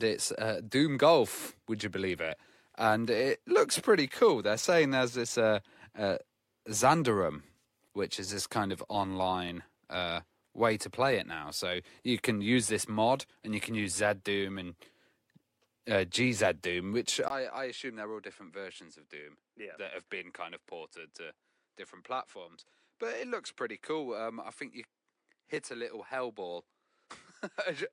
it's uh, Doom Golf. Would you believe it? And it looks pretty cool. They're saying there's this uh, uh which is this kind of online uh, way to play it now. So you can use this mod, and you can use ZDoom and uh, GZ Doom, which I, I assume they're all different versions of Doom yeah. that have been kind of ported to different platforms. But it looks pretty cool. Um, I think you hit a little hellball as,